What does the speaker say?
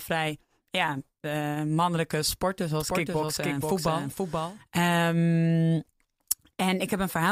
vrij ja, eh, mannelijke sporten zoals kickboksen en voetbal. Ehm, en ik heb een verhaal